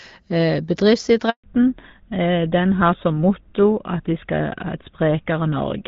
Bedriftsidretten, den har som motto at vi skal ha et sprekere Norge.